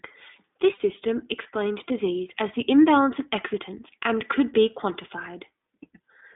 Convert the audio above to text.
This system explained disease as the imbalance of excitants and could be quantified.